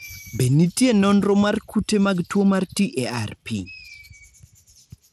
Be nitie nonro mar kute mag tuwo mar TARP?